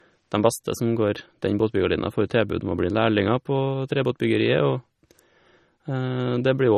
Dem beste som går den båtbyggerlinja får tilbud om å bli lærlinger på trebåtbyggeriet, og det blir jo